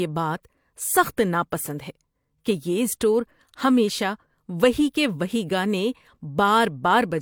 بات سخت ناپسند ہے کہ یہ اسٹور ہمیشہ وہی کہ وہی گانے بار بار